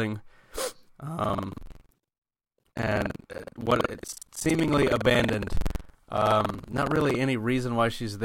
um, and uh, what it's seemingly abandoned. Um, not really any reason why she's